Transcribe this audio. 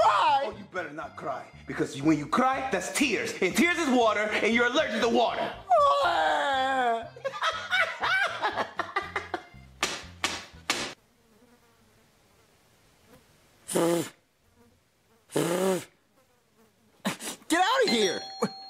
cry! Oh, you better not cry. Because when you cry, that's tears. And tears is water, and you're allergic to water. Ah. Get out of here!